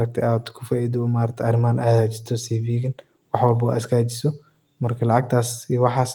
maaragtay aat kufaidoh arimahan aad listuusiyah wax walbo iskahakajisoh marka lacagtaas iyo waxaas